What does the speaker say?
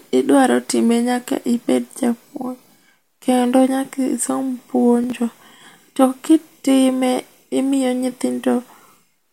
time nyaka ibed japuoj kendo nyaka isom puonjo to kitime to imiyo nyithindo